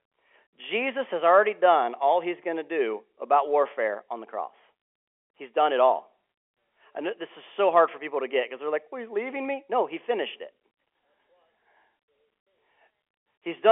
Jesus has already done all he's going to do about warfare on the cross, he's done it all. And this is so hard for people to get because they're like, well, he's leaving me? No, he finished it. He's done